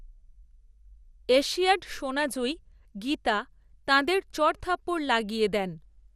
Asiad সোনা জয়ী গীতা তাঁদের চড়থাপ্পড় লাগিয়ে দেন